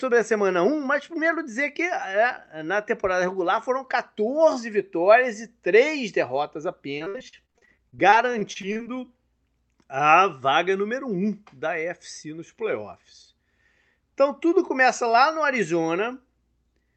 sobre a semana 1, mas primeiro dizer que é, na temporada regular foram 14 vitórias e 3 derrotas apenas, garantindo a vaga número 1 da FC nos playoffs. Então tudo começa lá no Arizona